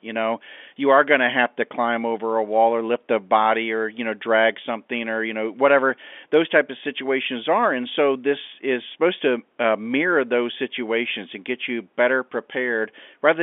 You know, you are going to have to climb over a wall or lift a body or, you know, drag something or, you know, whatever those type of situations are. And so this is supposed to uh, mirror those situations and get you better prepared rather